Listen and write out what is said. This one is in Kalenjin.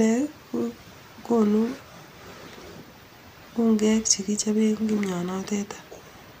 kokonu ungek chekichope kimnyonotet